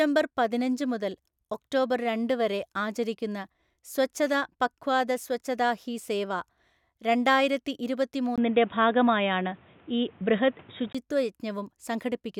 September പതിനഞ്ച് മുതല്‍ October‍ രണ്ട് വരെ ആചരിക്കുന്ന സ്വച്ഛത പഖ്വാദ സ്വച്ഛതാ ഹി സേവ രണ്ടായിരത്തിഇരുപത്തിമൂന്നിന്‍റെ ഭാഗമായാണ് ഈ ബൃഹദ് ശുചിത്വയജ്ഞവും സംഘടിപ്പിക്കുന്നത്.